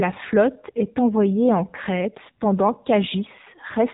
La flotte est envoyée en Crète pendant qu'Agis reste